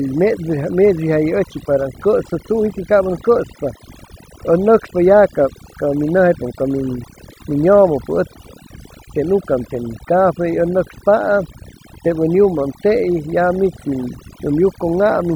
um medi um mediajuyu uchi para que un cuuspa u nuespa ya cab cab min numjaypa ca min yu'mu pues u ten ucaan ten cafey u nucspaam teb ub yumaam teiy ya michim yucugn'am mi